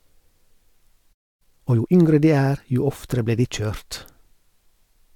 Og jo yngre de er, jo oftere ble de kjørt.